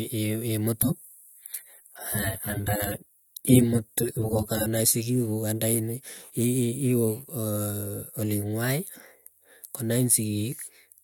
imutu anda imutu. Ngokanae sikikuk andaini iwoo olingwai konai sigiki.